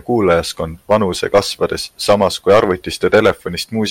kuulajaskond vanuse kasvades, samas kui arvutist ja telefonist muusika